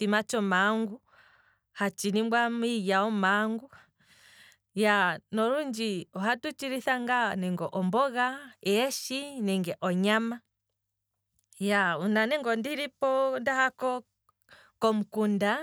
tshomaangu, hatshi ningwa miilya yomahangu, iyaaa, no lundji ohatu tshilitha ngaa nande omboga, eeshi, nenge onyama, iyaa, uuna nande ondili po ndaha komukunda,